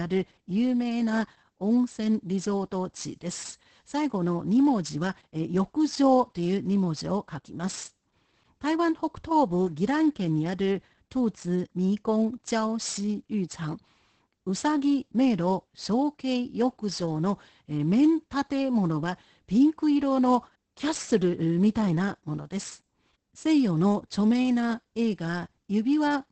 ある有名な温泉リゾート地です。最後の2文字は、えー、浴場という2文字を書きます。台湾北東部宜蘭県にあるトーツミーコンチャオシ浴場、うさぎ迷路象形浴場の、え面建物はピンク色のキャッスルみたいなものです。西洋の著名な映画指輪